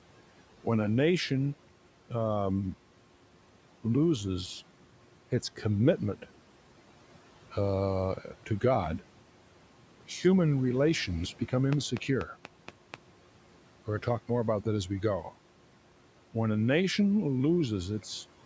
when a nation um, loses its commitment uh, to God, human relations become insecure. We're going to talk more about that as we go. When a nation loses its